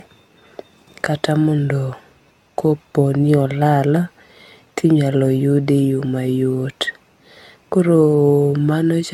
kata mondo ko po ni olal to inyalo yude e yo mayot , koro mano